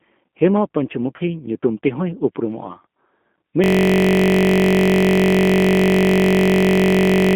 ᱦᱮᱢᱟ ᱯᱚᱧᱪᱚᱢᱩᱠᱷᱤ ᱧᱩᱛᱩᱢ ᱛᱮᱦᱚᱸᱭ ᱩᱯᱨᱩᱢᱚᱜᱼᱟ,